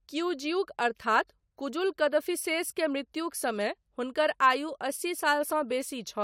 किऊजिउक अर्थात कुजुल कदफिसेस के मृत्युक समय हुनकर आयु अस्सी सालसँ बेसी